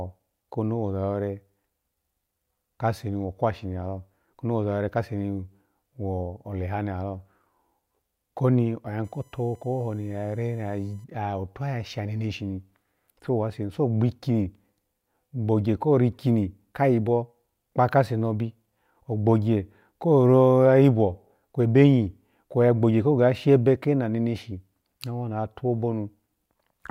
koni owo zarore kokwashi kwo oleha ni lalo, koni oya yimu ko tobabo ko who ni oya re ni otuho yasha neneshi ni so wase ni gbogye ko rikini kayibo kpa kase nubi ogbogye ko rayibo kwe ebenyi kwe ya gbogye ko ga shebe kena nemeshi owona tobobonu